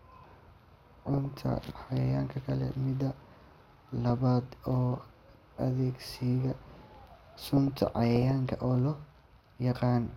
cunta cayayaanka kale. Midda labaad waa adeegsiga sunta cayayaanka, oo loo yaqaan